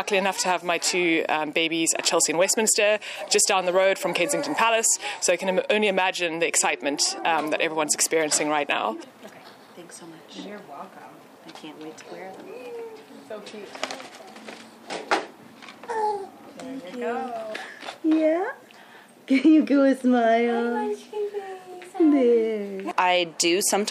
lucky enough to have my two um, babies at Chelsea and Westminster, just down the road from Kensington Palace, so I can only imagine the excitement um, that everyone's experiencing right now. Okay, thanks so much. You're welcome. I can't wait to wear them. So cute. Can you go a smile? There. I do sometimes